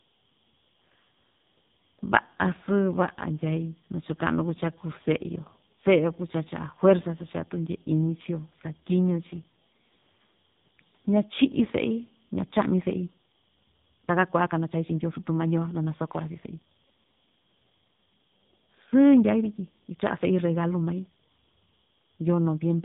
va'a sɨɨ va'a ndyai nachoka'nu kuu cha kuu se'e‑yo se'e‑yo kuu cha‑cha'a juerza cha‑cha'a tundyeiñi chii‑yo satyiñu‑chi ñachi'í se'i ñacha'ñi se'i taka ku'va kanachai chi ndyoo sutumañiyo na nasoko‑ra chii se'i, sɨɨ ndyaí vityin icha'a se'i regalu mai yoo noviembre